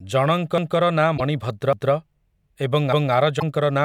ଜଣଙ୍କର ନାଁ ମଣିଭଦ୍ର, ଏବଂ ଆରଜଣଙ୍କର ନାଁ